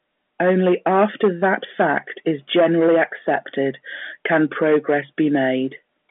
Only after that fact is generally accepted can progress be made.